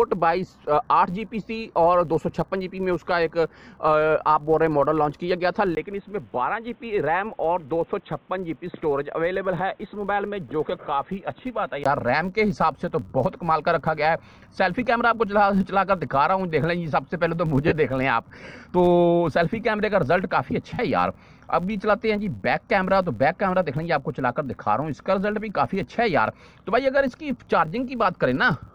by आठ जी थी और दो सौ में उसका एक आप बोल रहे मॉडल लॉन्च किया गया था लेकिन इसमें बारह जी रैम और दो सौ स्टोरेज अवेलेबल है इस मोबाइल में जो कि काफ़ी अच्छी बात है यार रैम के हिसाब से तो बहुत कमाल का रखा गया है सेल्फी कैमरा आपको चला चला कर दिखा रहा हूँ देख लें सबसे पहले तो मुझे देख लें आप तो सेल्फी कैमरे का रिजल्ट काफ़ी अच्छा है यार अभी चलाते हैं जी बैक कैमरा तो बैक कैमरा देख लेंगे आपको चलाकर दिखा रहा हूँ इसका रिजल्ट भी काफ़ी अच्छा है यार तो भाई अगर इसकी चार्जिंग की बात करें ना